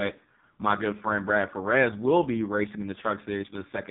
but my good friend Brad Perez will be racing in the Truck Series for the second